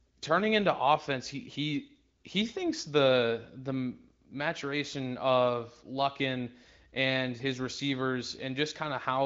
Turning into offense, he he he thinks the the maturation of Luckin and his receivers and just kind of how